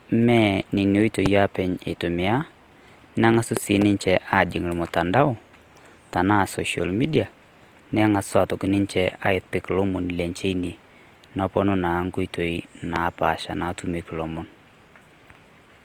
mmee Nena oitoi apa eitumiya neng'asu sii niche aajing' ormutantao tenaa social Media neng'as sii ninche aapik olomoni lenche ine naponu naa inkotoi napaasha naatumieki ilomon.